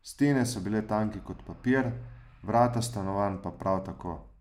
Stene so bile tanke kot papir, vrata stanovanj pa prav tako.